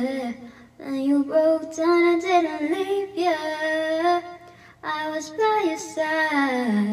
And you broke down and didn't leave, you. I was by your side